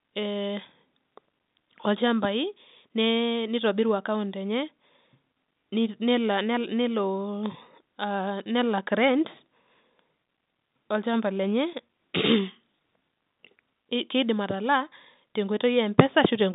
olchampai, nitobiru account enye, nelo arak rent olchampa lenye, kidim atalaa tenkoitoi be mpesa ashu te